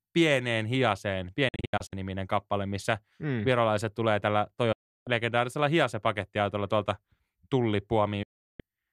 pieneen hiaseen, pieni hiase-niminen kappale, missä mm. virolaiset tulee tällä Toyotan legendaarisella hiase-pakettiautolla tuolta tullipuomi